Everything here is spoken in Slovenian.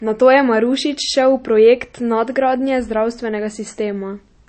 Nato je Marušič šel v projekt nadgradnje zdravstvenega sistema.